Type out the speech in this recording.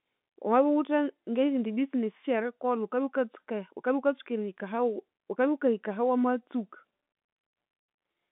Wamabya wuwithe ngeyindi business syerikolha wukabya wukatsuke wukabya wukahika ahawamatsuka,